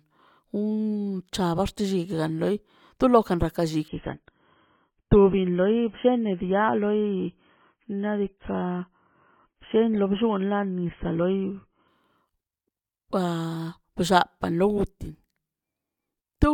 un chabax llikigan tobi loi blleni gai loi naꞌ diikaꞌ bllen bllon lo nisa loi a blla palonmit tub